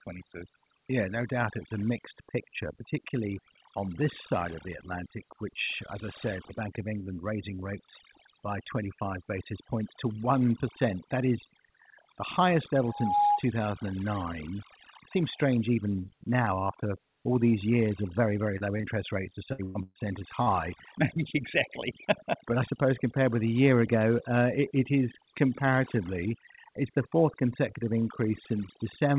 2022. Yeah, no doubt it's a mixed picture, particularly on this side of the Atlantic, which, as I said, the Bank of England raising rates by 25 basis points to 1%. That is the highest level since 2009. It seems strange even now after all these years of very, very low interest rates to say 1% is high. exactly. but I suppose compared with a year ago, uh, it, it is comparatively. It's the fourth consecutive increase since December.